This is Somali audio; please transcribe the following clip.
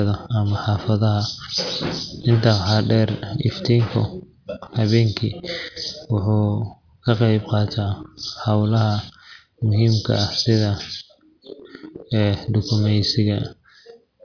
ama xaafadaha. Intaa waxaa dheer, iftiinka habeenkii wuxuu ka qeyb qaataa howlaha muhiimka ah sida dukaamaysiga,